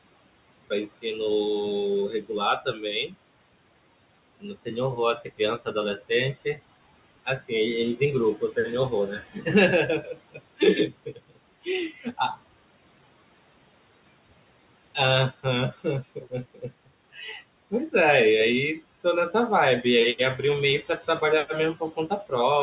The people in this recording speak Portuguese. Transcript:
para ensino regular também, não tenho horror a criança, adolescente. Assim, eles em grupo, eu tenho horror, né? Ah, aham. Pois é, e aí tô nessa vibe. E aí abri um meio pra trabalhar mesmo por conta própria,